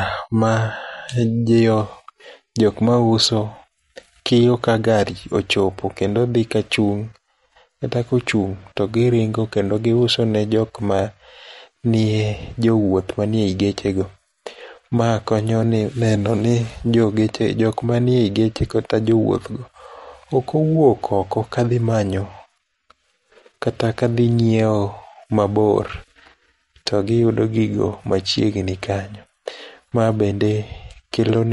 ma jiwo jok ma uso kiyo ka gari ochopo kendo dhi kachung' kata kochung' to giringo kendo gi usone jokmanie jowuoth manie ii gechego. Ma konyoni neno ni jo geche jok manie ii geche kata jowuothgo ok owuok oko ka dhi manyo kata kadhi nyiewo mabor to giyudo gigo machiegni kanyo. Ma bende kelone